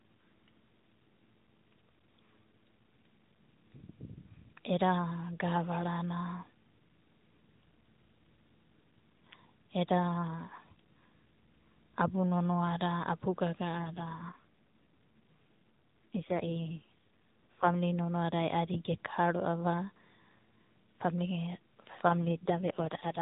Eda gavarana, eda abu nonoa da, abu gaga'ada isa'i famli nonoada ae'adi geka ro'ava, famlida eda ve'ona a'ana